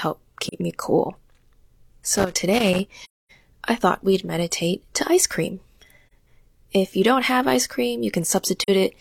help keep me cool. So today, I thought we'd meditate to ice cream. If you don't have ice cream, you can substitute it